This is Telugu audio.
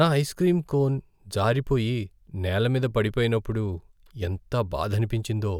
నా ఐస్ క్రీం కోన్ జారిపోయి, నేల మీద పడిపోయినప్పుడు ఎంత బాధనిపించిందో.